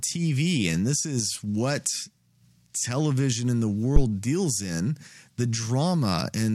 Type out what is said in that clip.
TV, and this is what television in the world deals in the drama and